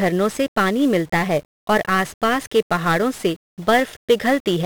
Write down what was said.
झरनों से पानी मिलता है और आसपास के पहाड़ों से बर्फ पिघलती